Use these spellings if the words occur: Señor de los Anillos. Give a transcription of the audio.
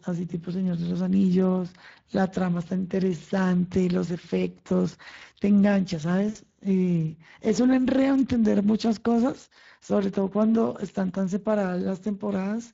así tipo Señor de los Anillos. La trama está interesante, los efectos, te engancha, ¿sabes? y es un enredo entender muchas cosas, sobre todo cuando están tan separadas las temporadas